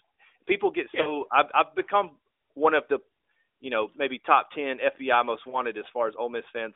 people get so I've, I've become one of the you know maybe top ten FBI most wanted as far as Ole Miss fans